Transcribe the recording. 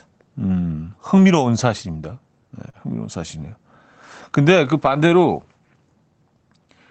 음, 흥미로운 사실입니다. 예, 흥미로운 사실이네요. 근데 그 반대로